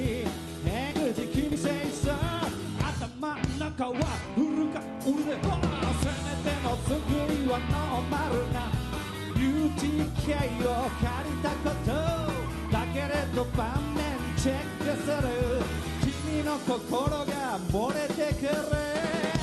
ノーマルな UTK を借りたことだけれど盤面チェックする君の心が漏れてくる